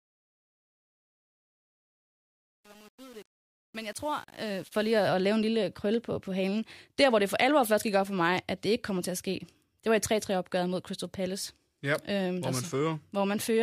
dejligt naivt, der var det jo, altså, det var modbydeligt. Men jeg tror, øh, for lige at, at lave en lille krølle på, på halen, der hvor det for alvor først gik op for mig, at det ikke kommer til at ske, det var i 3 3 opgøret mod Crystal Palace. Ja, øhm, hvor man fører. Hvor man fører.